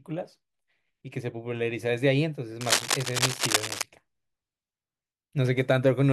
películas, y que se populariza desde ahí, entonces más, ese es mi estilo de música. No sé qué tanto conoces